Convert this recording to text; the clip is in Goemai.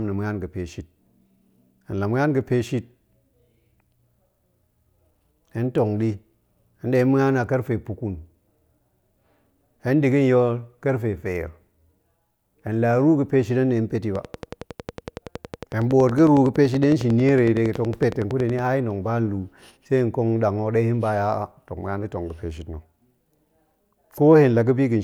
ma̱an ga̱pe shit. la ma̱an ga̱pe shit, hen tong ɗi, hen ɗe ma̱an a karfe pa̱ƙun, hen da̱ ga̱n yool, karfe feer. la ruu ga̱ pe shit hen ɗe pet i ba. hen ɓoot ga̱ ruu ga̱pe shit ɗe nshin niere i de ga̱tong pet tong kut heni i tong ba nluu se nkong ndang o ɗe hen ba i tong ma̱an da̱ tong ga̱pe shit na̱. ko la ga̱ bi ga̱n